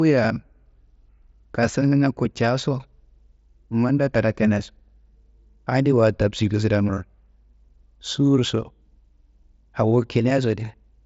gumbuya kasa ninga kutcaso, manda kada kenaso, adi wa tabsi kisadanuwa suwurso, awo kiliaso, di